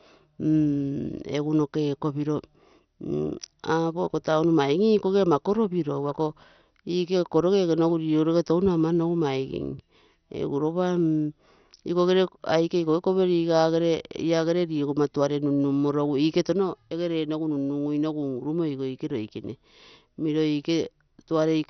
nm egu noke ee kopiro, aapo ako town, maigim ikoge ama koro piro egu ako, ikoge korogee egee rigorogee ege nogu rigoroge touno ama nogu maigim. Egu lopa mm kikogere aike ikoge kopiro rigaagere, lagere rigomma taure nunnummorogu, ikoge touno ege ree nogu nunnummorogu un-urumoi. Miro tuare